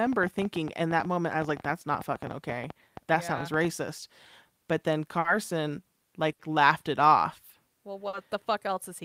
remember thinking in that moment I was like that's not fucking okay that yeah. sounds racist but then Carson like laughed it off well what the fuck else is he